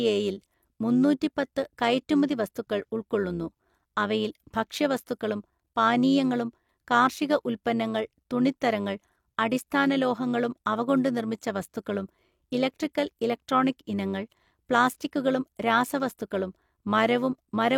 മുന്നൂറ്റി പത്തു കയറ്റുമതി വസ്തുക്കൾ ഉൾക്കൊള്ളുന്നു. അവയിൽ ഭക്ഷ്യവസ്തുക്കളും പാനീയങ്ങളും, കാർഷിക ഉല്പന്നങ്ങൾ , തുണിത്തരങ്ങൾ , അടിസ്ഥാന ലോഹങ്ങളും അവ കൊണ്ട് നിർമ്മിച്ച വസ്തുക്കളും, ഇലക്ട്രിക്കൽ ഇലക്ട്രോണിക് ഇനങ്ങൾ , പ്ലാസ്റ്റിക്കുകളും രാസവസ്തുക്കളും, മരവും